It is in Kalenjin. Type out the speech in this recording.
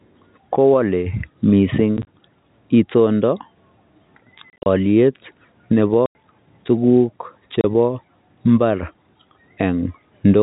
ko ole mising itondo oliyeet nebo tuguk chebo mbaar en